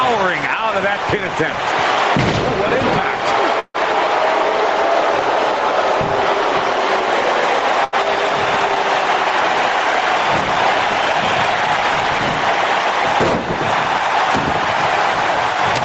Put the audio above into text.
powering out of that pin attempt. Oh, what impact.